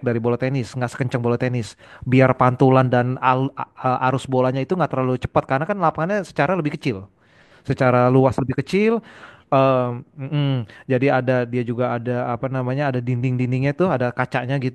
dari bola tenis, nggak sekencang bola tenis. Biar pantulan dan al- a- a- arus bolanya itu nggak terlalu cepat karena kan lapangannya secara lebih kecil, secara luas lebih kecil. em, mm-mm. Jadi ada dia juga ada apa namanya ada dinding-dindingnya tuh, ada kacanya gitu